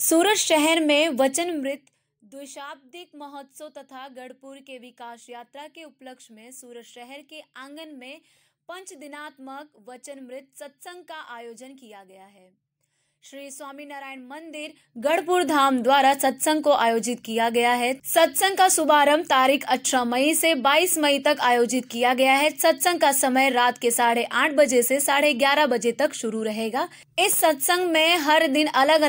सूरत शहर में वचनमृत द्विशाब्दिक महोत्सव तथा गढ़पुर के विकास यात्रा के उपलक्ष्य में सूरत शहर के आंगन में पंच दिनात्मक वचनमृत सत्संग का आयोजन किया गया है श्री स्वामी नारायण मंदिर गढ़पुर धाम द्वारा सत्संग को आयोजित किया गया है सत्संग का शुभारंभ तारीख अठारह मई से 22 मई तक आयोजित किया गया है सत्संग का समय रात के साढ़े आठ बजे से साढ़े ग्यारह बजे तक शुरू रहेगा इस सत्संग में हर दिन अलग